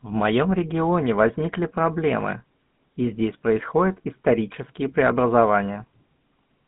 В моем регионе возникли проблемы, и здесь происходят исторические преобразования.